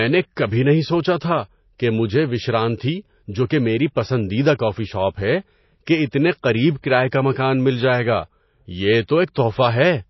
نے کبھی نہیں سوچا تھا کہ مجھے وشرانتھی، جو کہ میری پسندیدہ کافی شاپ ہے، کے اتنے قریب کرایے کا مکان مل جائے گا۔ یہ تو ایک تحفہ ہے!